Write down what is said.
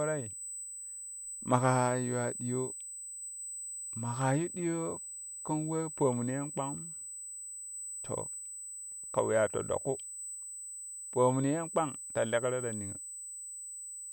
yooroi maƙaa yuwa diyoo maƙa yu ɗiyoo kan we pomun yen kpangum to kɛ weya toɗɗo ƙu pomun yen kpang ta lekkro ta niyo